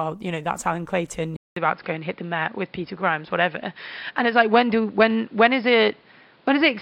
well, you know, that's Allan Clayton. He's about to go and hit the Met with Peter Grimes, whatever. And it's like, when do when when is it when is it